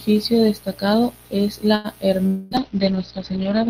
edificio destacado es la Ermita de Nuestra Señora de